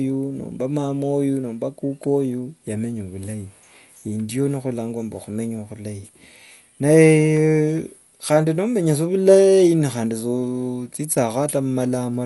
nomba mama oyu nomba kuka oyu yamenya obulai. Endyo nikhokhulangwa khumenya bhulai. khandi nomenya sa bhulai sochichangakho mumalamo